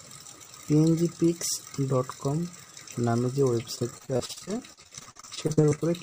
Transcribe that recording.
PNG pics dot com নামে যে ওয়েবসাইটটা আসছে সেটার উপরে